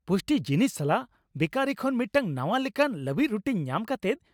ᱯᱩᱥᱴᱤ ᱡᱤᱱᱤᱥ ᱥᱟᱞᱟᱜ ᱵᱮᱠᱟᱨᱤ ᱠᱷᱚᱱ ᱢᱤᱫᱴᱟᱝ ᱱᱟᱣᱟ ᱞᱮᱠᱟᱱ ᱞᱟᱹᱵᱤᱫ ᱨᱩᱴᱤ ᱧᱟᱢ ᱠᱟᱛᱮᱧ